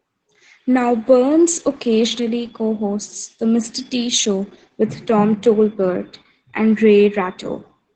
Now Byrnes occasionally co-hosts the Mr. T. show with Tom Tolbert, and Ray Ratto.